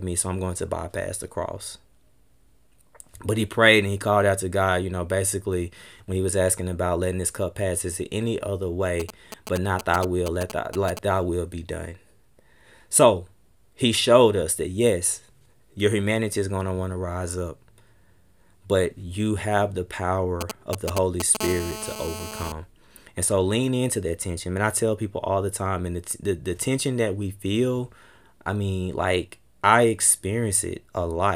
me, so I'm going to bypass the cross. But he prayed and he called out to God, you know, basically when he was asking about letting this cup pass, is it any other way, but not thy will, let thy let thy will be done. So he showed us that yes, your humanity is gonna want to rise up but you have the power of the Holy Spirit to overcome. And so lean into that tension. and I tell people all the time, and the, t- the, the tension that we feel, I mean, like I experience it a lot.